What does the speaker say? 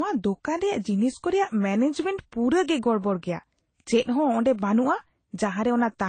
ᱫᱳᱠᱟᱱ ᱨᱮᱭᱟᱜ ᱡᱤᱱᱤᱥ ᱠᱚ ᱨᱮᱭᱟᱜ ᱢᱮᱱᱮᱡᱽᱢᱮᱱᱴ ᱯᱩᱨᱟᱹᱜᱮ ᱜᱚᱲᱵᱚᱲ ᱜᱮᱭᱟ ᱾ ᱪᱮᱫᱦᱚᱸ ᱚᱸᱰᱮ ᱵᱟᱹᱱᱩᱜᱼᱟ ᱡᱟᱦᱟᱸᱨᱮ ᱚᱱᱟ